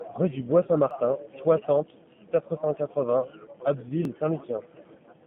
Rue du Bois Saint-Martin, soixante, quatre cent quatre-vingts Abbeville-Saint-Lucien